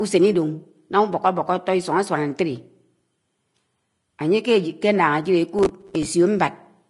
úsèn idé o nághá ubókòbókò átò isóñg ásyáñá ntédé, ányè ké ájid ké ánnán ájid ekòd ésió mbád